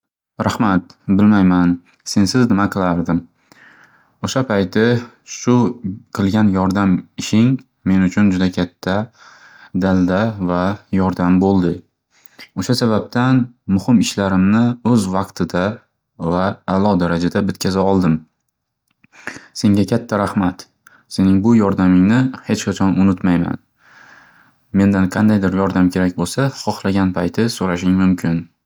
Raxmat, bilmayman men sensiz nima qilardim. O'sha vayti shu qilgan yordam ishing men uchun juda katta dalda va yordam bo'ldi. O'sha sababdan muhim ishlarimni o'z vaqtida va a'lo darajada bitkaza oldim. Senga katta raxmat, sening bu yordamingni hech qachon unutmayman. Mendan qandaydir yordam kerak bo'lsa hohlagan payti so'rashing mumkin.